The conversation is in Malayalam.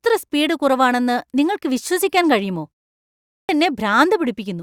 ഇത്ര സ്പീഡ് കുറവാണെന്നു നിങ്ങൾക്ക് വിശ്വസിക്കാൻ കഴിയുമോ? എന്നെ ഭ്രാന്ത് പിടിപ്പിക്കുന്നു